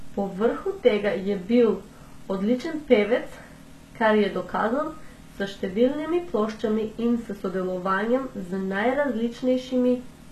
Povrhu tega je bil odličen pevec, kar je dokazal s številnimi ploščami in s sodelovanjem z najrazličnejšimi